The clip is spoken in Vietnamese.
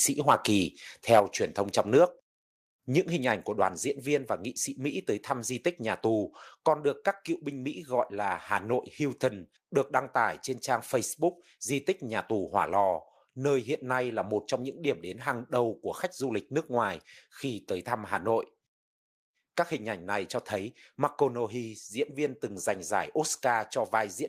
sĩ Hoa Kỳ theo truyền thông trong nước. Những hình ảnh của đoàn diễn viên và nghị sĩ Mỹ tới thăm di tích nhà tù còn được các cựu binh Mỹ gọi là Hà Nội Hilton được đăng tải trên trang Facebook Di tích nhà tù Hỏa Lò nơi hiện nay là một trong những điểm đến hàng đầu của khách du lịch nước ngoài khi tới thăm Hà Nội. Các hình ảnh này cho thấy McConaughey, diễn viên từng giành giải Oscar cho vai diễn